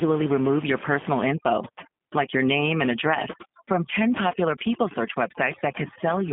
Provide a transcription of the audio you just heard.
regularly remove your personal info, like your name and address from 10 popular people search websites that could sell your